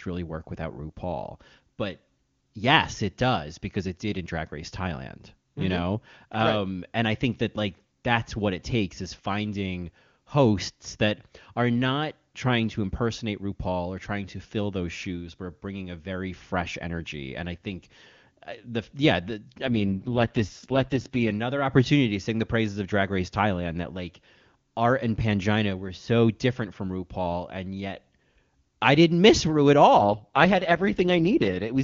really work without RuPaul? But yes, it does because it did in Drag Race Thailand, you mm-hmm. know. Um, right. And I think that like that's what it takes is finding hosts that are not trying to impersonate RuPaul or trying to fill those shoes. We're bringing a very fresh energy, and I think uh, the yeah, the, I mean, let this let this be another opportunity to sing the praises of Drag Race Thailand. That like Art and Pangina were so different from RuPaul, and yet I didn't miss Ru at all. I had everything I needed. It was